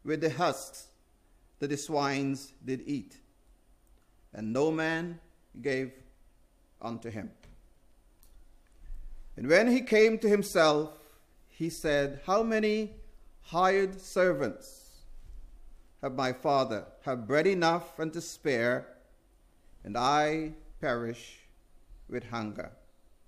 with the husks that the swines did eat, and no man gave unto him. And when he came to himself, he said, How many hired servants have my father have bread enough and to spare, and I perish with hunger.